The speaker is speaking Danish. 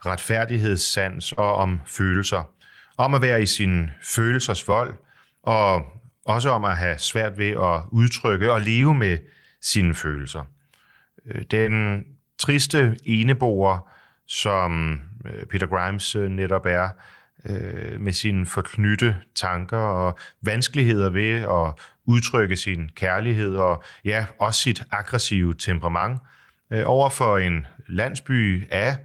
retfærdighedssans og om følelser. Om at være i sin følelsers vold, og også om at have svært ved at udtrykke og leve med sine følelser. Øh, den triste eneboer, som øh, Peter Grimes øh, netop er, øh, med sine forknytte tanker og vanskeligheder ved at udtrykke sin kærlighed og ja, også sit aggressive temperament øh, over for en landsby af